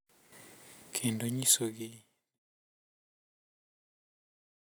Kendo nyisogi ne jolony mag somo,